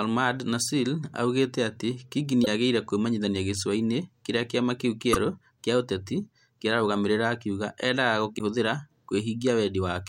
Nassir oigire atĩ Kingi nĩ aagĩire kũmenyithania gĩcũa-inĩ kĩrĩa kĩama kĩu kĩerũ kĩa ũteti kĩarũgamagĩrĩra, akiuga "endaga gũkĩhũthĩra kũhingia wendi wake".